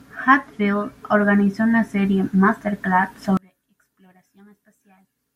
Hadfield organizó una serie MasterClass sobre exploración espacial.